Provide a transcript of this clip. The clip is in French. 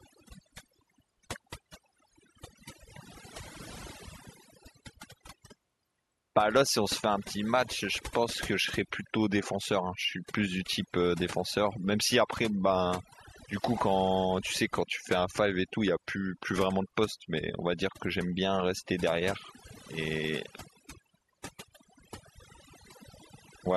Bah là, si on se fait un petit match, je pense que je serais plutôt défenseur. hein. Je suis plus du type euh, défenseur. Même si après, ben, du coup, quand tu sais, quand tu fais un five et tout, il n'y a plus, plus vraiment de poste. Mais on va dire que j'aime bien rester derrière. Et